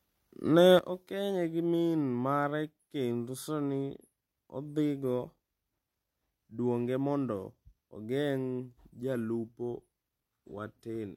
ne okonye gi min mare kendo sani oting’o dwonde mondo ogeng’ jolupo wetene.